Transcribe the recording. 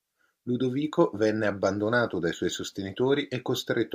Ludovico venne abbandonato dai suoi sostenitori e costretto